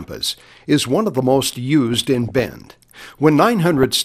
campus, is one of the most used in Bend. When 900